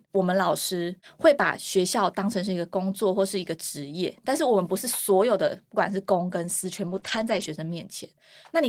我们老师会把学校当成是一个工作或是一个职业。但是我们不是所有的，不管是公跟私，全部摊在学生面前。那你